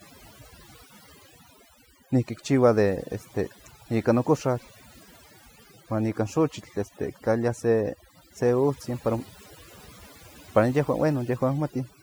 Niki chihua ikan ocoxal huan ikan xochitl tlalia se ootsin para inyehuan bueno i yehuan ki mati